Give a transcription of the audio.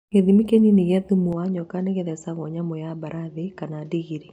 Gĩthimi kĩnini kĩa thumu wa nyoka nĩĩthecagwo nyamũ ya mbarathi kana ndigiri